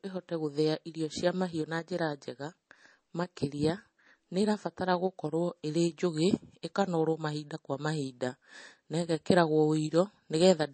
ĩhote gũthĩya irio cia mahiũ na njĩra njega makĩria, nĩ ĩrabatara gũkorwo ĩrĩ njũgĩ, ĩkanorwo mahinda kwa mahinda, na ĩgekĩragwo ũiro, nĩgetha